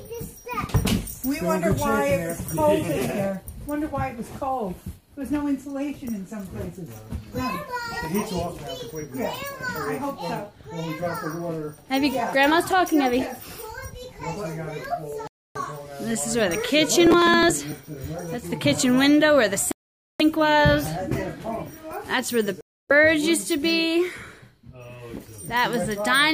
the steps. We wonder why it was cold in there. Wonder why it was cold. There was no insulation in some places. Grandma, the Grandma, I hope so. When we drop the water. Grandma's talking, Abby. This is where the kitchen was. That's the kitchen window where the sink was. That's where the birds used to be. That was the dining